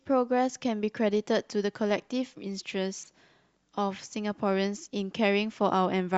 progress can be credited to the collective of Singaporeans in caring for our